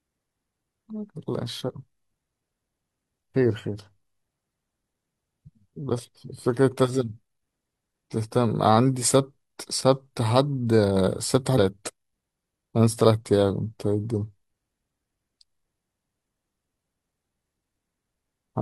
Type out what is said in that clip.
لا الشرق خير خير بس فكرة تلزم تهتم عندي سبت سبت حد سبت تلات أنا تلات أيام انت إيه الدنيا؟